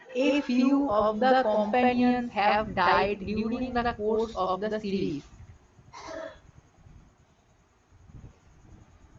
A few of the companions have died during the course of the series.